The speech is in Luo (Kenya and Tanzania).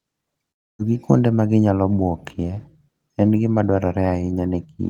gi kuonde ma ginyalo buokie en gima dwarore ahinya ne kich.